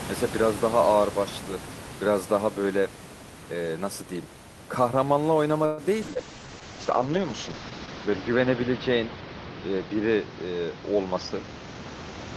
mesela biraz daha ağırbaşlı, biraz daha böyle e, nasıl diyeyim? Kahramanla oynama değil de işte anlıyor musun? Böyle güvenebileceğin e, biri e, olması.